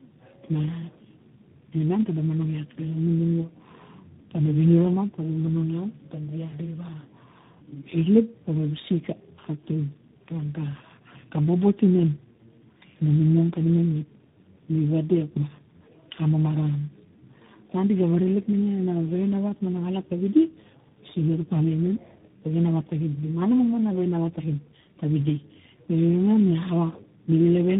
Inemiang taba maneng iat ka nemo mot opa ana winiro ma ta bu manong iat idiat dira ba ilep pawa iswisik nating miang ka bobo timem na minina kanimem nio wade opa kamamaran bang diga ware lep minin ane wexen opa kamamaran bang diga ware lep minin ana wexen a wat tawidi disa iloropalie mem di malamun mon a wexen a wat taxin tawidi di malamun a vexena wat tavidi ma imem ma mi awa mi lele veng